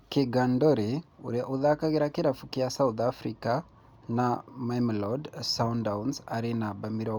Keegan Dolly ũria ũthakagira kĩravũkĩa South Africa na Mamelodi Sundowns arĩ namba mĩrongo